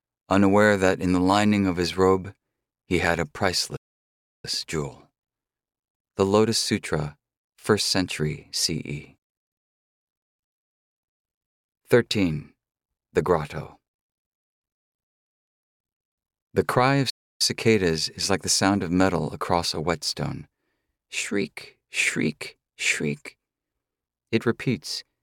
unaware that in the lining of his robe he had a priceless jewel. The Lotus Sutra, 1st century CE. 13. The Grotto. The cry of cicadas is like the sound of metal across a whetstone. Shriek, shriek, shriek. It repeats,